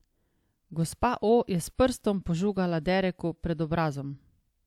Gospa O je s prstom požugala Dereku pred obrazom.